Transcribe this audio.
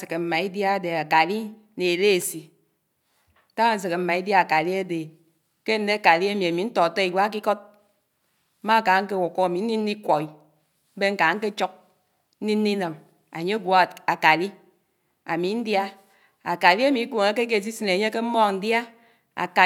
nséké mmá ìdíá ádé ákáti nné élêsí, nták ánséké mmá ídía ákáli ádé ké ndé ákáli ámi ntótó ìgwá k'íkód, mmá ká ǹké wókó ámí nníní kwói mbén nká nké chók nníní nám ányégwó ákálí ámi ndiá. Ákáli ámi iḱẃeǹé ké ásisin ányé ké mmón ndiá, ákálí